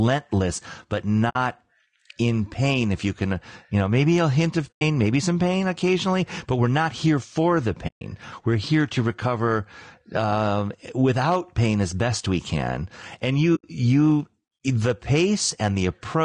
relentless, but not in pain if you can you know maybe a hint of pain maybe some pain occasionally but we're not here for the pain we're here to recover um, without pain as best we can. And you, you, the pace and the approach